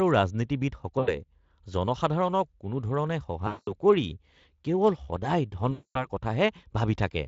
আৰু ৰাজনীতিবিদসকলে জনসাধাৰণক কোনোধৰণে সহায় নকৰি কেৱল সদায় ধন কথাহে ভাবি থাকে